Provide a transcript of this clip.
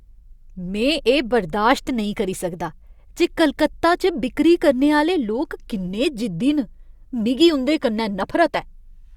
में एह् बर्दाश्त नेईं करी सकदा जे कोलकाता च बिक्करी करने आह्‌ले लोक किन्ने जिद्दी न। मिगी उं'दे कन्नै नफरत ऐ।